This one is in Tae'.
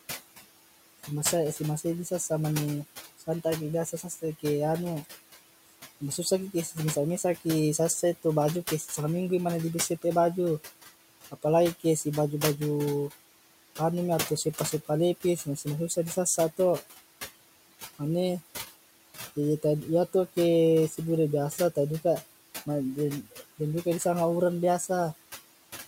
si masai disassa mane santa'ki biasa sassa'i, ake anu masussaki eke si mesa mesa ki sassa'i to baju ke si sang minggu mane di bessai te' baju. Apalagi ke si baju baju anu mi atu seppa seppa lepis si masussah di sassa' to'. Mane yato ke sibuda biasa tae duka den duka disanga urang biasa,